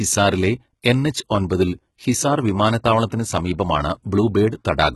ഹിസാറിലെ, N. H ഒമ്പതിൽ ഹിസാർ വിമാനത്താവളത്തിന് സമീപമാണ്, ബ്ലൂ ബേർഡ് തടാകം.